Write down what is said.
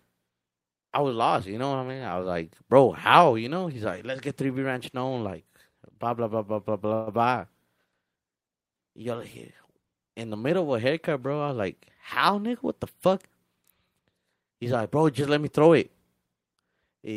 I was lost, you know what I mean? I was like, bro, how? You know? He's like, let's get 3B Ranch known, like, blah, blah, blah, blah, blah, blah, blah. Y yo le dije, in the middle of a haircut, bro. I was like, how, nigga? What the fuck? He's like, bro, just let me throw it.